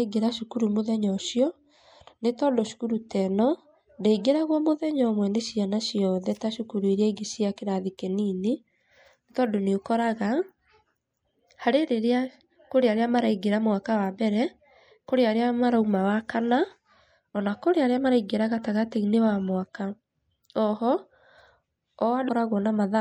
ũraingĩra cukuru mũthenya ũcio nĩ tondũ cukuru ta ĩno ndĩingĩragũo mũthenya ũmwe nĩ ciana ciothe ta cukuru iria ingĩ cia kĩrathi kĩnini, nĩ tondũ nĩ ũkoraga harĩ rĩrĩa, kũrĩ arĩa maraingĩra mwaka wa mbere, kũrĩ arĩa marauma wa kana ona kũrĩ arĩa maingĩra gatagatĩ-inĩ wa mwaka. Oho o andũ makoragwo na mathaa